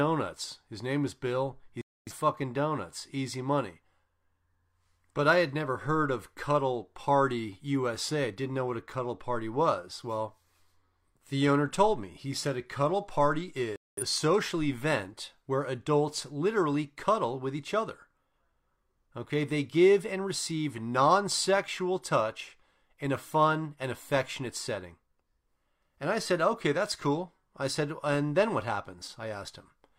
Donuts. His name is Bill. He's fucking donuts. Easy money. But I had never heard of Cuddle Party USA, didn't know what a cuddle party was. Well, the owner told me. He said a cuddle party is a social event where adults literally cuddle with each other. Okay, they give and receive non sexual touch in a fun and affectionate setting. And I said, okay, that's cool. I said, and then what happens? I asked him.